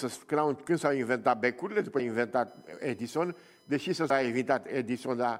când, au, când s-au inventat becurile, după inventat Edison, deși se l-a inventat Edison, dar